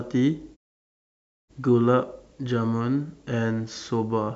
Chapati Gulab Jamun and Soba